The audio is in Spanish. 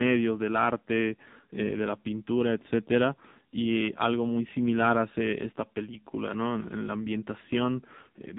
medios, del arte, eh, de la pintura, etcétera y algo muy similar hace esta película, ¿no? En, la ambientación, eh, de